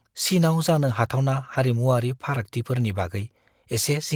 चीनआव जानो हाथावना हारिमुआरि फारागथिफोरनि बागै एसे